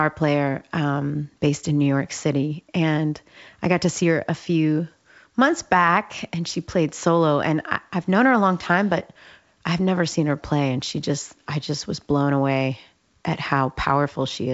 player um, based in New York City. And I got to see her a few months back and she played solo. And I, I've known her a long time, but I've never seen her play. And she just, I just was blown away at how powerful she